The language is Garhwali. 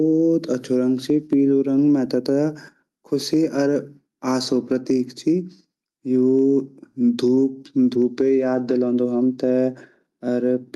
भोत अच्छू रंग ची पीलू रंग मेते ता ख़ुशी अर आशो प्रतीक ची यू धूपे याद डिलांदु हमते अर